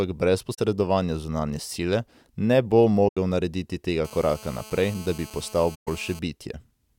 brez posredovanja zunanje sile ne bo mogel narediti tega koraka naprej, da bi postal boljše bitje.